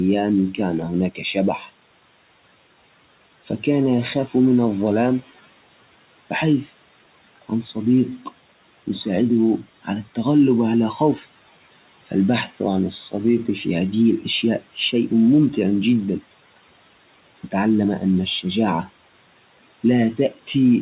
الأيام، كان هناك شباح يخاف من الظلام. كلما جاء الليل، كان يتخبى بالزوايا وينتظر الصبح، بفارغ الصبر. حاول يتغلب على خوفه، لكن كل ما أجرب، كان يرتجف ويهرب. وفي يوم، قرر يسأل باقي الأشباح كيف يتعاملوا مع الليل، وعارف إنه